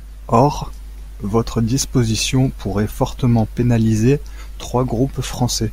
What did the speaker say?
Or, votre disposition pourrait fortement pénaliser trois groupes français.